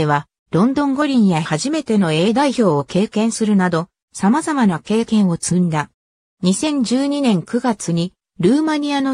はロンドン五輪や初めての A 代表を経験するなど、様々な経験を積んだ。2012年9月に、ルーマニアの